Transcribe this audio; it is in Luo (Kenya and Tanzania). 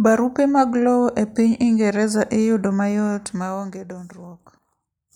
Barupe mag lowo epiny Ingereza iyudo mayot maonge dondruok.